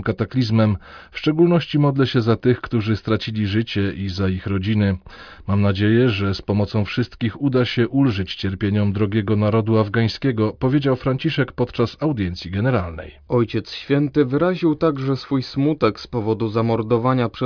kataklizmem, w szczególności modlę się za tych, którzy stracili życie i za ich rodziny. Mam nadzieję, że z pomocą wszystkich uda się ulżyć cierpieniom drogiego narodu afgańskiego, powiedział Franciszek podczas audiencji generalnej. Ojciec Święty wyraził także swój smutek z powodu zamordowania